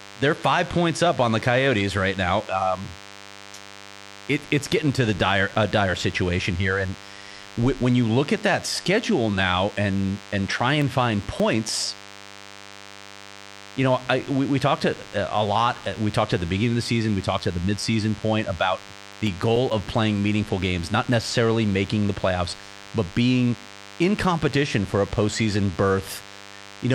they're five points up on the Coyotes right now. Um, it, it's getting to the dire dire situation here, and w- when you look at that schedule now and and try and find points, you know, I we, we talked a, uh, a lot. Uh, we talked at the beginning of the season. We talked at the midseason point about the goal of playing meaningful games, not necessarily making the playoffs, but being in competition for a postseason berth. You